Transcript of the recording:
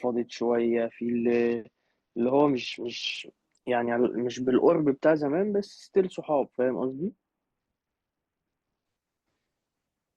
نفضت شوية في اللي, اللي هو مش مش يعني على- مش بالقرب بتاع زمان بس ستيل صحاب فاهم قصدي